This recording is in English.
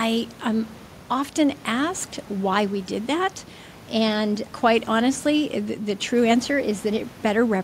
I am often asked why we did that. And quite honestly, the, the, true answer is that it better